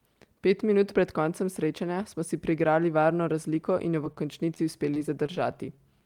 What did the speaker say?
Pet minut pred koncem srečanja smo si priigrali varno razliko in jo v končnici uspeli zadržati.